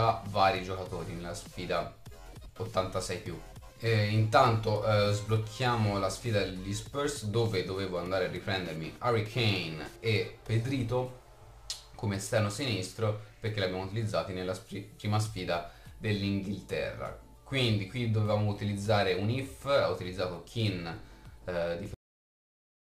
già vari giocatori nella sfida 86 più e intanto eh, sblocchiamo la sfida degli Spurs dove dovevo andare a riprendermi Hurricane e Pedrito come esterno sinistro perché li abbiamo utilizzati nella prima sfida dell'Inghilterra. Quindi qui dovevamo utilizzare un IF, ho utilizzato Kin eh, difensore